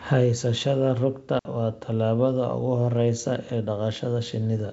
Haysashada rugta waa tallaabada ugu horreysa ee dhaqashada shinnida.